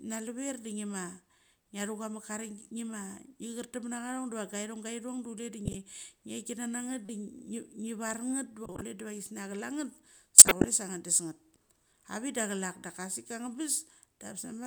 naluver ngma nga churagao, mat nga nge kertap mat ngairo deva gairongairon de unge chia kina na hget var nget va chuk de kisnia achlak nget sa kule sang des ngot avik da achlak da asika ngbes da abes mamar